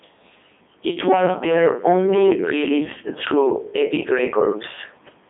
It was their only release through Epic Records.